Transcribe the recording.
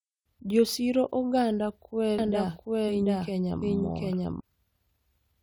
Jo siro oganda kweda piny Kenya mor